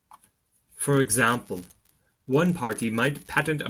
For example, one party might patent a